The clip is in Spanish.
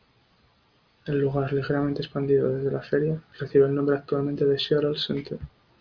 El lugar, ligeramente expandido desde la feria, recibe el nombre actualmente de Seattle Center.